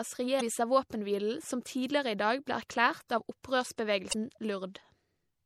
regjering avviser våpenhvilen som tidligere i dag ble erklært av opprørsbevegelsen LURD.